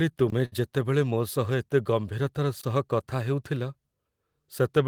ତୁମେ ଯେତେବେଳେ ମୋ ସହ ଏତେ ଗମ୍ଭୀରତାର ସହ କଥା ହେଉଥିଲ, ସେତେବେଳେ